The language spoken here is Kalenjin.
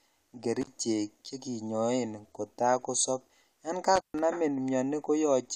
kerichek chekinnoen kotaa kosop yan jakonamin mioni koyoche